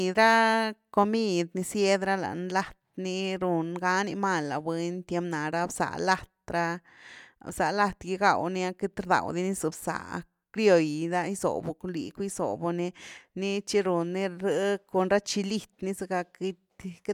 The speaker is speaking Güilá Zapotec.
ra comid ni zyed ra lany lat, ni run gá ni mal la buny tiem na, ra bzá lat, ra bzá lat’gy gaw ni ah queity rdaw dini za bzá crioll, lani gizobu, liicu gizobu ni, txi run ni rh cun ra chilitni zëga queity-